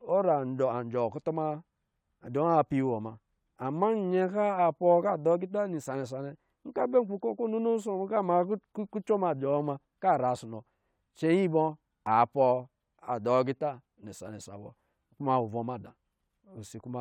ɔ ra a jɔɔ kutuma wa dun apɔɔ iwɔ muna. Ama nyɛ kɔ̄ a pɔɔ kɔ̄ adɔɔ agita nisa-nisa nnɛ nkɔ̄ abɛ nkpɛ kɔ̄, ko asɔ muna ka me kucɔ ma jɔɔ ma ka ra ɔsɔ nɔ cɛnyi bɔ aa pɔɔ adɔ agita nisa-nisa bɔ kuma vɔ mada osi kuma